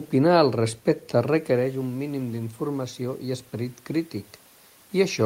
Opinar al respecte requereix un mínim d'informació i esperit crític, i això